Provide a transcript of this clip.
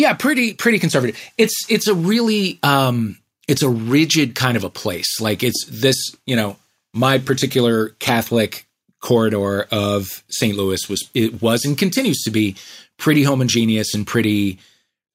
yeah, pretty pretty conservative. It's it's a really um, it's a rigid kind of a place. Like it's this, you know, my particular Catholic corridor of St. Louis was it was and continues to be pretty homogeneous and pretty